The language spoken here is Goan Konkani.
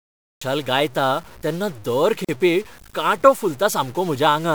घोषाल गायता तेन्ना दर खेपे कांटो फुलता सामको म्हज्या आंगार.